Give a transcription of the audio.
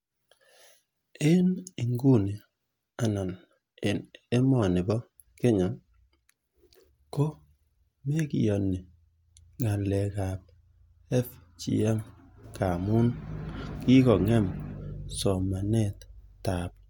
En inguni anan en emani pa Kenya ko mekiyani ng'alek ap FGM ngamun kikong'em somanetap